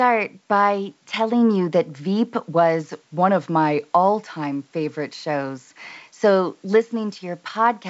start by telling you that Veep was one of my all time favorite shows. So, listening to your podcast,